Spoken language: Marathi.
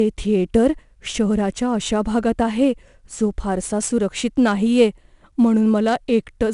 ते थिएटर शहराच्या अशा भागात आहे जो फारसा सुरक्षित नाहीये, म्हणून मला एकटं